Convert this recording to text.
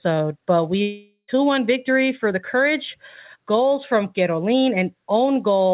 episode. But we've 2 1 victory for the Courage. Goals from Kerolin and own goal